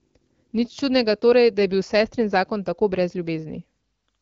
Nič čudnega torej, da je bil sestrin zakon tako brez ljubezni.